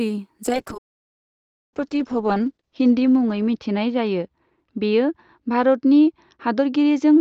जायखौ 'राष्ट्रपति भवन' हिन्दि मुङै मिथिनाय जायो, बेयो भारतनि हादोरगिरिजों